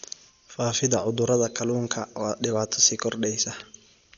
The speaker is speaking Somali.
Faafidda cudurrada kalluunka waa dhibaato sii kordheysa.